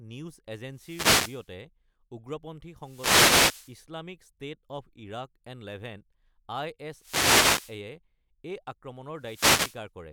News এজেন্সীৰ জৰিয়তে উগ্ৰপন্থী সংগঠন Islamic State of Iraq and Levant (আই.এছ.আই.এল.)য়ে এই আক্ৰমণৰ দায়িত্ব স্বীকাৰ কৰে।